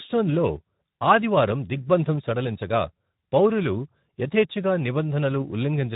రాష్ట్రంలో ఆదివారం దిగ్బంధం సడలించగా, పౌరులు యథేచ్ఛగా నిబంధనలు ఉల్లంఘించడం